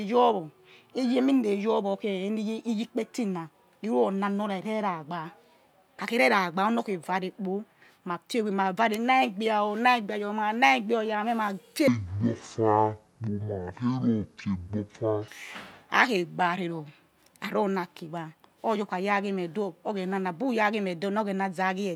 eyowor iye eni na eyowo eni iyekpeti̱ na̱ he̱ ruror nanor ra̱ irera gba he khakhe reragba onor khé va̱ re kpo ma fie̱ weẖ ma̱ va re nai gba o̱ naigbia iyoma naigbia oyameh mah fiebe offer kpo ma kha khe ruror fiegbe offer ha̱ kheg- bare roṟ ha̱ ror or na aki gba oya okhdra ghi me̱h doṟ na̱ oghena za̱ ghie̱